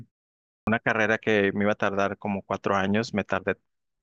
una carrera que me iba a tardar como cuatro años, me tardé